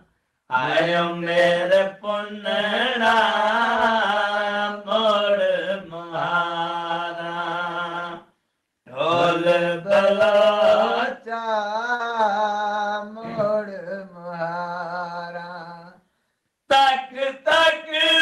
ayo mere punna mod muhara dol balocha mod muhara takta